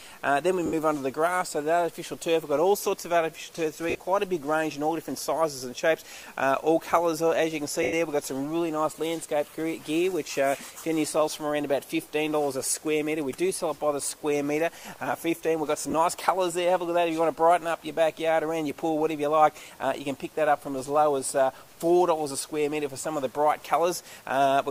uh, then we move on to the grass so the artificial turf we've got all sorts of artificial turf this quite a big range in all different sizes and shapes uh, all colors uh, as you can see there we've got some really nice landscape gear which uh, generally sells from around about 15 dollars a square meter we do sell it by the square meter uh, 15 we've got some nice colors there have a look at that if you want to brighten up your backyard around your pool whatever you like you can pick that up up from as low as uh, $4 a square metre for some of the bright colours. Uh, we've